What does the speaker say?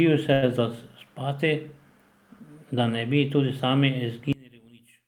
Bojijo se zaspati, da ne bi tudi sami izginili v nič.